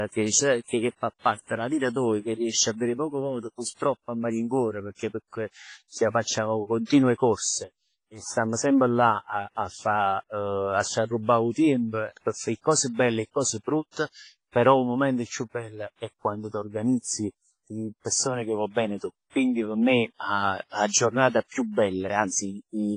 'a te, che fa parte dà vita toja, che riesci 'a vedè poco poco e che purtroppo a malincuore pecchè facciamo continue corse e stamm semp là 'a fa 'a s'arrubbà 'o tiemp p' 'e cos belle e 'e cos brutt, però 'o mument chiù bell è quando t'organizzi cu 'e persone che vuò bene tu. Quindi p' me 'a giornata chiù bella, anzi